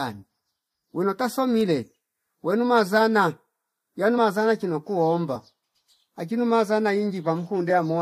wino tasomile wenumazana yalu mazana chino kuomba achinu mazana inji pamkunde yamuwanga